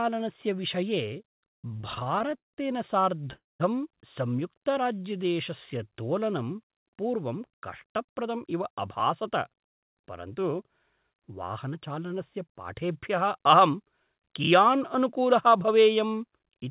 विषये भारतेन सार्धं संयुक्तराज्यदेशस्य तोलनं पूर्वं कष्टप्रदम् इव अभासत, परन्तु वाहनचालनस्य पाठेभ्यः अहं कियान् अनुकूलः भवेयम्